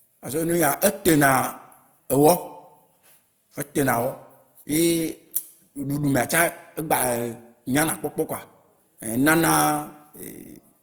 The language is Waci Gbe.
Parceke enu enyia, ete na ewɔ. Ete na ewɔ ye ɖuɖu mea tsã, egba nya na kpɔkpɔ koa. Enana, nye